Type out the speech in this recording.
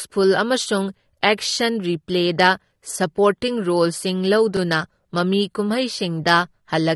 housefull ꯑꯃꯁꯨꯡ action ꯔꯤꯄ꯭ꯂꯦꯗ supporting ꯔꯣꯜꯁꯤꯡ ꯂꯧꯗꯨꯅ ꯃꯃꯤꯀꯨꯝꯍꯩꯁꯤꯡꯗ